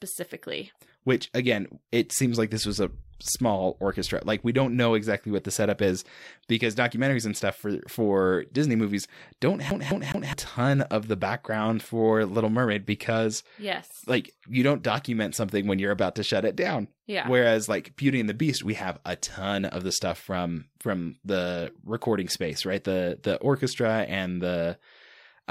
specifically which again, it seems like this was a small orchestra. Like we don't know exactly what the setup is because documentaries and stuff for for Disney movies don't have ton of the background for Little Mermaid because yes, like you don't document something when you're about to shut it down. Yeah. Whereas like Beauty and the Beast, we have a ton of the stuff from from the recording space, right? The the orchestra and the